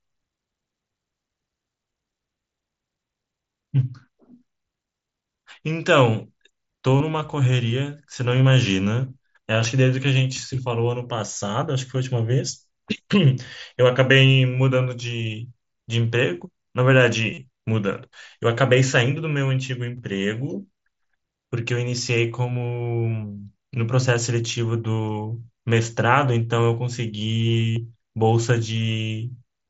Então, tô numa correria que você não imagina. Eu acho que desde que a gente se falou ano passado, acho que foi a última vez, eu acabei mudando de, de emprego. Na verdade, mudando. Eu acabei saindo do meu antigo emprego, porque eu iniciei como no processo seletivo do mestrado, então eu consegui bolsa de,